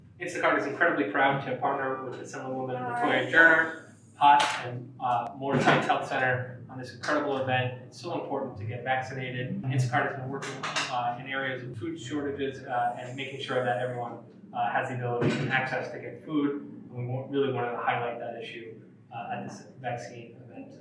Instacart is incredibly proud to partner with the and the Latoya Turner, Pot and uh, Mooreside Health Center on this incredible event. It's so important to get vaccinated. Instacart has been working uh, in areas of food shortages uh, and making sure that everyone uh, has the ability and access to get food. And we really wanted to highlight that issue uh, at this vaccine